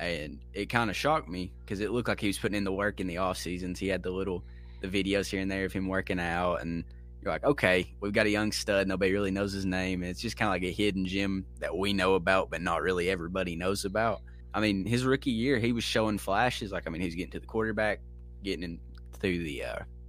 And it kind of shocked me because it looked like he was putting in the work in the off seasons. He had the little the videos here and there of him working out, and you're like, okay, we've got a young stud. Nobody really knows his name. And it's just kind of like a hidden gem that we know about, but not really everybody knows about. I mean, his rookie year, he was showing flashes. Like, I mean, he was getting to the quarterback, getting in through the uh,